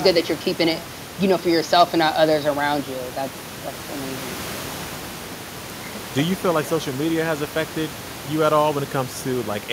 right. good that you're keeping it, you know, for yourself and not others around you. That's, that's amazing. Do you feel like social media has affected you at all when it comes to like